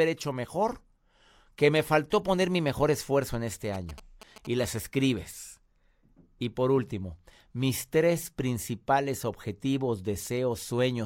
hecho mejor que me faltó poner mi mejor esfuerzo en este año. Y las escribes. Y por último, mis tres principales objetivos, deseos, sueños,